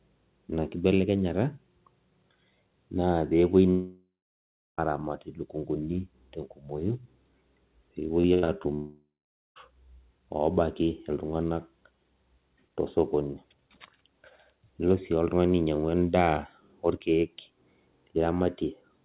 ena kibelekenyata, naa pepuoi aramat ilukunkuni tenkumoyu, pepuoi atum obaki iltung'anak tosokoni. Nilo si oltung'ani ainyang'u endaa orkeek liramatie